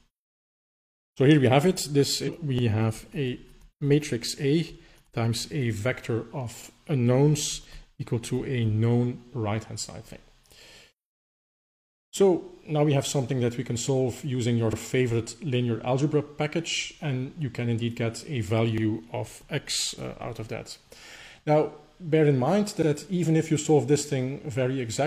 So here we have it. This We have a matrix A times a vector of unknowns equal to a known right-hand side thing. So now we have something that we can solve using your favorite linear algebra package, and you can indeed get a value of x uh, out of that. Now, bear in mind that even if you solve this thing very